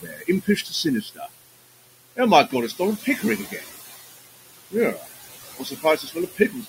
there. Impish to sinister. Oh my god, it's Donald Pickering again. Yeah. I'm surprised the smell of pickles